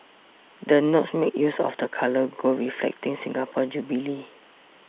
the notes make use of the colour gold reflecting Singapore Jubilee